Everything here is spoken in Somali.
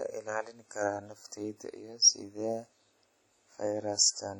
ilaalin karaa naftayda iyo sidee fayraskani